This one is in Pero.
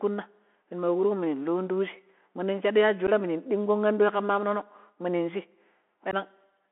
ukuna minu maukurko minu nlun tiwuji minin yaji jura minu ɗingon anɗoi ƙama amnono minin shi